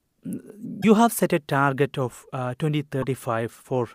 Mm, you have set a target of uh, 2035 for